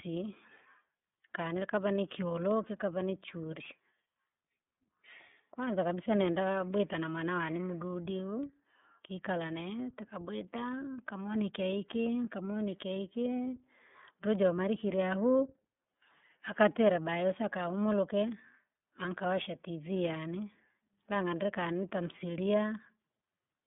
yosi. Kane kava nikyolo kikava ni churi, kwanza kabisa nenda sama bwita na mwana wane mududi uhu, kikala neete kabwitaa! Kamoni ikeiki kamoni ikeiki, lujo umalikire ahu, akatire bayesa akahumuruke, ankawasha tv yane, ganga ndreka nika msilia,